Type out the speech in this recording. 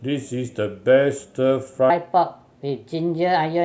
this is the best Stir Fry pork with ginger onion